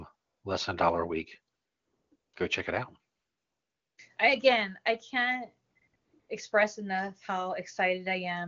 Less than a dollar a week. Go check it out. I, again, I can't express enough how excited I am